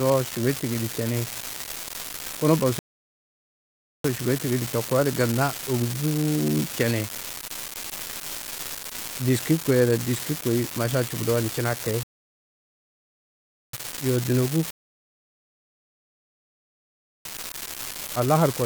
sûgoi tigiidu čeni, kunu bosoo sûgoi tigidu. To koo di gunna ôguzuu čeni. Dûski kôe Ada dûski kôi du maša čubudoo ni činaki, yoo dûnogu allahar kor